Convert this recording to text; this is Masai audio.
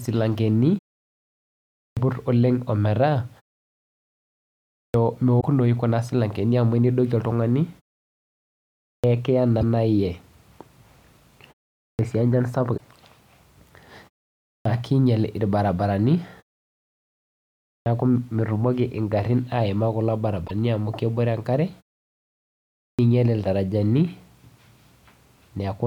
esilang'eni, aipuur oleng ometaa meookunoi kuna silang'eni amu niidokie ltung'ani nee kiyaa naa eiyee. Ore sii enchaan sapuk naa kinyeel lbarabarani neeku meitumokii nkaarin aimaaa kuloo lbarabarani amu keboore enkaare, neinyeel ldaarajani neeku